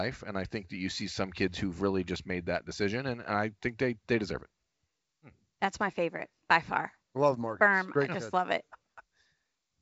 life and i think that you see some kids who've really just made that decision and, and i think they they deserve it that's my favorite by far love Mark Great i just love it